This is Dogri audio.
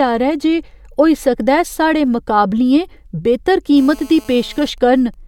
डर ऐ जे होई सकदा ऐ साढ़े मकाबलियें बेहतर कीमत दी पेशकश करन